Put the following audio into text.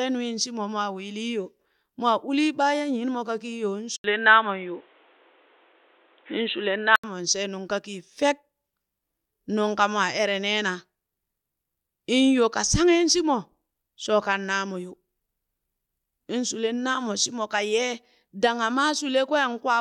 nwiin shimo mwa willi yo, mwaa ulii ɓaa ye nyinmo kakii yo in shulen naamon yo, in shulen naamon she, nung kakii fek nungka mwaa ere neena, in yo ka shanghen shimo shookan naamo yo, in shulen naamo shimo ka yee danghan maa shulen kwe kwaaɓo